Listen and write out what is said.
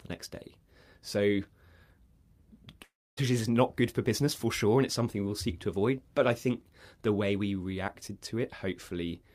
the next day. So outages is not good for business for sure, and it's something we'll seek to avoid. But I think the way we reacted to it, hopefully,